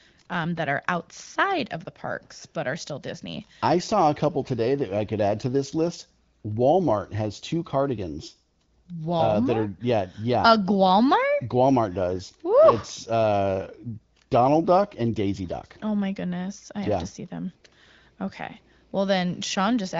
Um, that are outside of the parks but are still Disney. I saw a couple today that I could add to this list. Walmart has two cardigans. Walmart? Uh, that are yeah yeah. A Walmart? Walmart does. Woo. It's uh, Donald Duck and Daisy Duck. Oh my goodness, I have yeah. to see them. Okay. Well then, Sean just